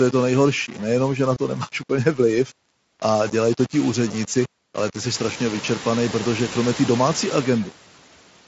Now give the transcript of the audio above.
je to nejhorší, nejenom, že na to nemáš úplně vliv a dělají to ti úředníci, ale ty jsi strašně vyčerpaný, protože kromě té domácí agendy,